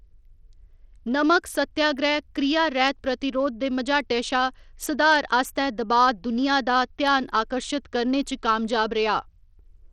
नमक सत्याग्रैह्‌‌ क्रिया रैह्‌‌त प्रतिरोध दे मझाटै शा सधार आस्तै दबाऽ दुनिया दा ध्यान आकर्शत करने च कामयाब रेहा।